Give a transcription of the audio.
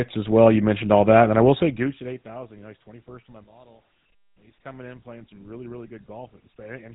as well. You mentioned all that. And I will say Gooch at 8,000. You know, he's 21st in my model, and he's coming in playing some really, really good golf. At this, and